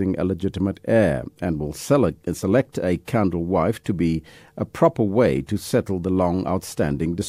a legitimate heir and will select a candle wife to be a proper way to settle the long outstanding